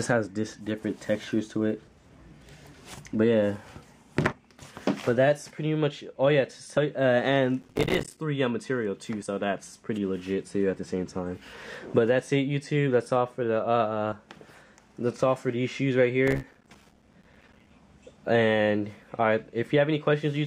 has this different textures to it. But yeah. But that's pretty much all oh yeah, to tell. Uh, and it is 3M material too, so that's pretty legit too at the same time. But that's it, YouTube. That's all for the uh, uh, that's all for these shoes right here. And alright, if you have any questions,